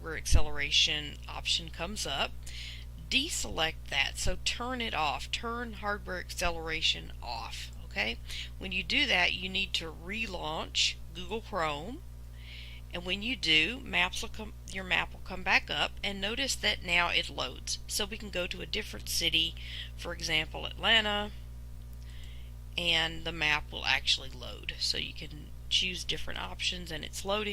acceleration option comes up. Deselect that, so turn it off. Turn hardware acceleration off, okay? When you do that, you need to relaunch Google Chrome. And when you do, maps will come, your map will come back up and notice that now it loads. So we can go to a different city, for example, Atlanta, and the map will actually load. So you can choose different options and it's loading